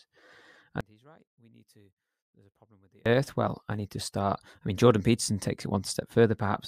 And he's right. We need to there's a problem with the earth. Well, I need to start. I mean, Jordan Peterson takes it one step further perhaps